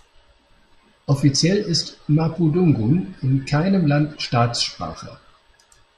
Offiziell ist Mapudungun in keinem Land Staatssprache.